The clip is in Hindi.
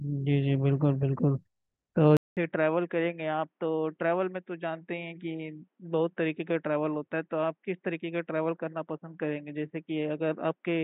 जी जी बिल्कुल बिल्कुल तो जैसे ट्रैवल करेंगे आप तो ट्रैवल में तो जानते ही हैं कि बहुत तरीके का ट्रैवल होता है तो आप किस तरीके का ट्रैवल करना पसंद करेंगे जैसे कि अगर आपके